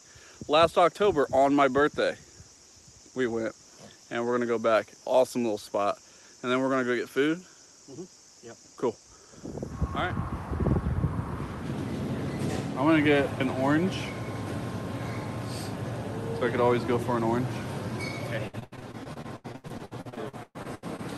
Last October on my birthday, we went and we're gonna go back. Awesome little spot. And then we're gonna go get food. Mm -hmm. Yep. Cool. All right. I want to get an orange. So I could always go for an orange. Okay.